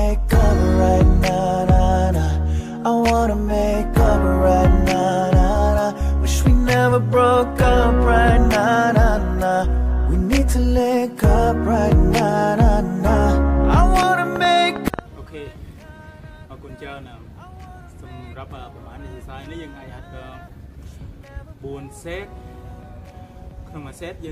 គុណច្រើនសម្រាប់ប្រមាណនេះសរសៃនេះយើងអាចហាត់4សេតក្នុងមួយសេតយើ